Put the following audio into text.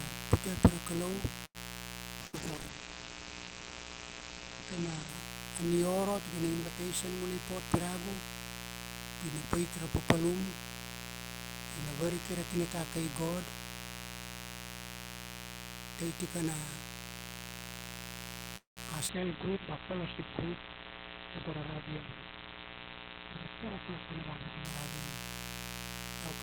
iau pitepa ra Kalou togo tikana a nioro tikana invitation mulei i pot piragu, pi na pait ra papalum, ina varike ra tinata kai God tai tikana a cell group ba fellowship group tago ra ravian, tara four o'clock vanavana gono ravian. Iau